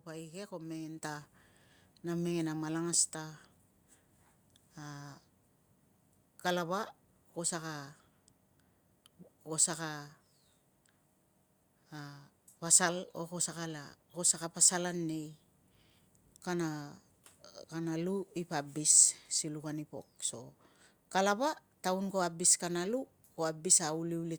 saupai ke, ko mengen ta, na mengen amalangas ta a kalava ko saka pasal ko saka pasal an nei kana lu ipa abis si luk ani pok, so kalava taun ko abis kana lu, ko abis auliulitai